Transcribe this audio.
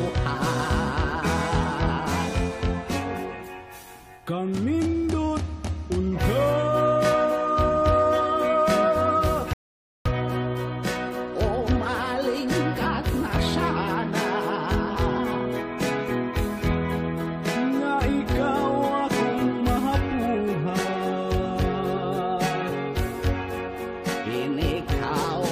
Kan Mindut und Umalingat na sana Na ikaw akong mahapuha Inikaw